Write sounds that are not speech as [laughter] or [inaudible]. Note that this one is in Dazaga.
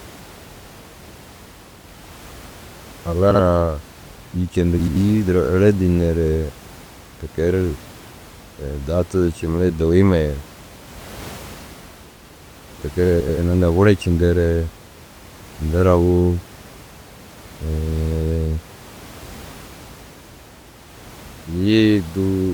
[noise] Hayiwanaa îyi cendig îyii duro ere dîndeere ti ke ru [hesitation] daa tuzu cii mere ye dowii huma ye. Te ke ina hundaa worocindeere tinda ru agu [hesitation] yii dû-u